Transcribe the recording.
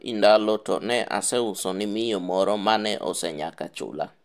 indalo to ne aseuso ni miyo moro mane osenyaka chula